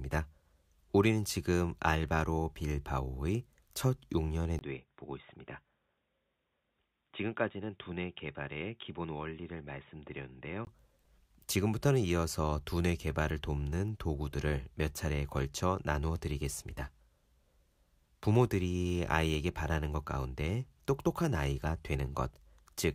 우리는 지금 알바로 빌바오의 첫 6년의 뇌 보고 있습니다. 지금까지는 두뇌 개발의 기본 원리를 말씀드렸는데요. 지금부터는 이어서 두뇌 개발을 돕는 도구들을 몇 차례에 걸쳐 나누어 드리겠습니다. 부모들이 아이에게 바라는 것 가운데 똑똑한 아이가 되는 것, 즉